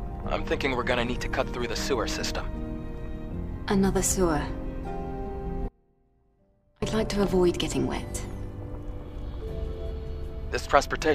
I'm thinking we're gonna need to cut through the sewer system. Another sewer. I'd like to avoid getting wet. This transportation